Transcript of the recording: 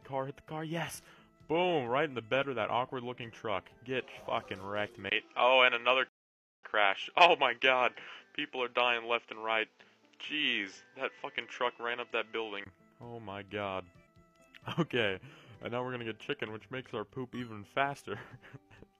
car, hit the car. Yes! Boom, right in the bed of that awkward-looking truck. Get fucking wrecked, mate. Oh, and another crash. Oh my god, people are dying left and right. Jeez, that fucking truck ran up that building. Oh my god. Okay. And now we're gonna get chicken, which makes our poop even faster.